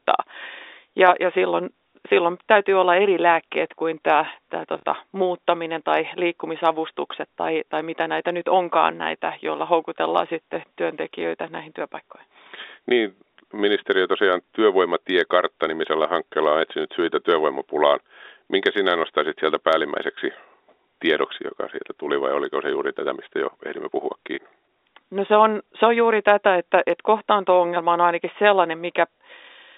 Ja, ja silloin silloin täytyy olla eri lääkkeet kuin tämä, tämä tota, muuttaminen tai liikkumisavustukset tai, tai mitä näitä nyt onkaan näitä, joilla houkutellaan sitten työntekijöitä näihin työpaikkoihin. Niin, ministeriö tosiaan työvoimatiekartta nimisellä hankkeella on etsinyt syitä työvoimapulaan. Minkä sinä nostaisit sieltä päällimmäiseksi tiedoksi, joka sieltä tuli vai oliko se juuri tätä, mistä jo ehdimme puhuakin? No se on, se on juuri tätä, että, että kohtaanto-ongelma on ainakin sellainen, mikä